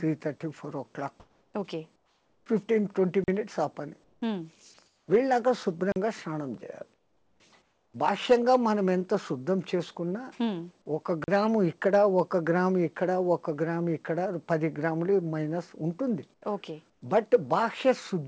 three thirty four o'clock okay fifteen twenty minutes ఆ పని వెళ్ళాక శుభ్రంగా స్నానం చేయాలి భాష్యంగా మనం ఎంత శుద్ధం చేసుకున్నా ఒక గ్రాము ఇక్కడ ఒక గ్రాము ఇక్కడ ఒక గ్రాము ఇక్కడ పది గ్రాములు మైనస్ ఉంటుంది బట్ భాష్య శుద్ధి